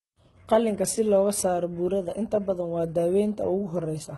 Qaliinka si looga saaro burada inta badan waa daaweynta ugu horeysa.